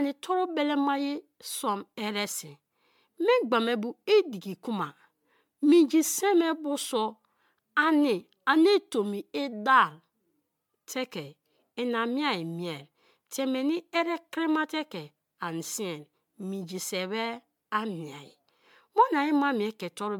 Ani toru belema ye sum eresi memgba me bu i diki kuma minji se me bu so ani ani tomi idai te ke ina miea mie te meni ere kri ma te ke an siari minji se be a miea, wanai ma mie ke tor